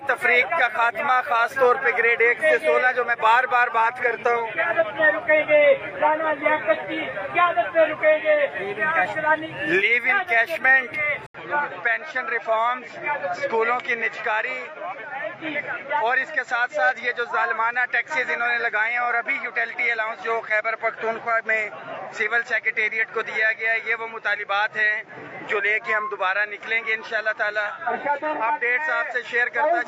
تفریق کا خاتمہ خاص طور پہ گریڈ ایک سے سولہ جو میں بار بار بات کرتا ہوں قیادت گے لیو کیشمنٹ پینشن ریفارمز سکولوں کی نچکاری اور اس کے ساتھ ساتھ یہ جو ظالمانہ ٹیکسیز انہوں نے لگائے ہیں اور ابھی یوٹیلٹی الاؤنس جو خیبر پکٹونخوا میں سول سیکرٹیریٹ کو دیا گیا ہے یہ وہ مطالبات ہیں جو لے کے ہم دوبارہ نکلیں گے انشاءاللہ تعالی تعالیٰ اپ ڈیٹس آپ سے شیئر کرتا